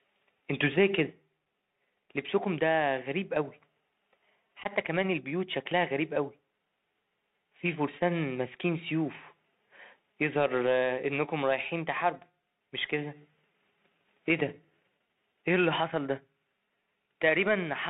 انتو ازاي كده؟ لبسكم ده غريب أوي حتى كمان البيوت شكلها غريب أوي فيه فرسان ماسكين سيوف يظهر أنكم رايحين تحاربوا مش كده؟ ،ايه ده؟ ايه اللي حصل ده؟ تقريبا حد